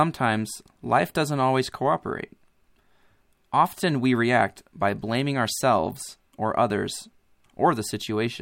sometimes life doesn't always cooperate. Often we react by blaming ourselves or others or the situation.